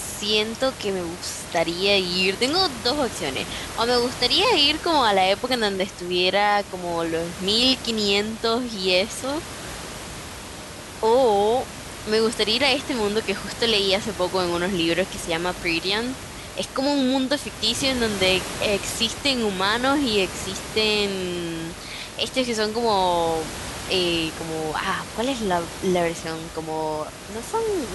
siento que me gustaría ir. Tengo dos opciones. O me gustaría ir como a la época en donde estuviera como los 1500 y eso. O me gustaría ir a este mundo que justo leí hace poco en unos libros que se llama Prettian. Es como un mundo ficticio en donde existen humanos y existen estos que son como, eh, como, ah, ¿cuál es la, la versión? Como, no son,